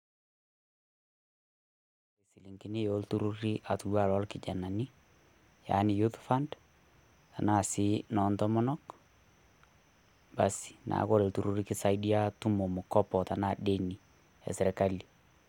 lturrur naa silingini yoolturruri atiwa naa lolkijanani yani youth fund anaa si noontomonok basi neeku kisaidia tutumo mukopo anaa deni e sirkali.